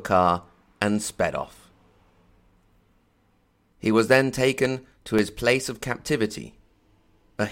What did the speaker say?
car and sped off. He was then taken to his place of captivity, a